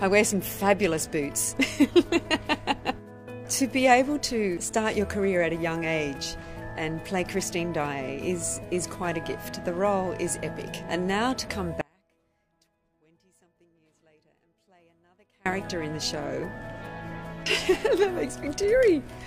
I wear some fabulous boots. to be able to start your career at a young age and play Christine Daae is, is quite a gift. The role is epic. And now to come character in the show, that makes me teary.